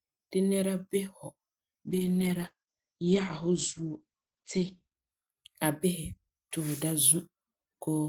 nɛra bisɛ fu bee nɛra yaga fu zuo ti a bisɛ ti fu da zu koo